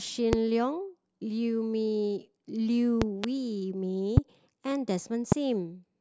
Shin Leong Liew Wee Liew Wee Mee and Desmond Sim